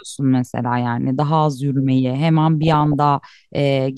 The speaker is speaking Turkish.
mesela yani daha az yürümeyi hemen bir anda e,